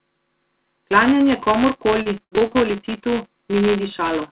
Klanjanje komurkoli, Bogu ali Titu, mi ni dišalo.